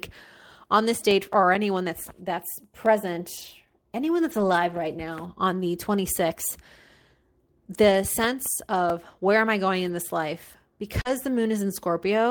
on this date or anyone that's that's present anyone that's alive right now on the 26th, the sense of where am I going in this life? Because the moon is in Scorpio,